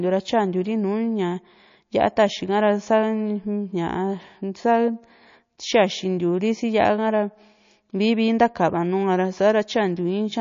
ra tyantiu ri nu yá´a taxi ka´ra sa ña sa xaxintiu ri si yá´a ka´ra vii vii ntakava nua ra sa´ra tynatiu ii´n